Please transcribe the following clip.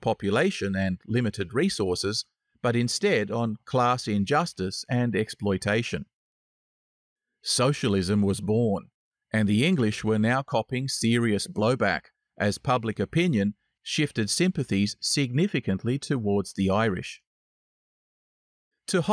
overpopulation and limited resources, but instead on class injustice and exploitation. Socialism was born, and the English were now copping serious blowback as public opinion shifted sympathies significantly towards the Irish. To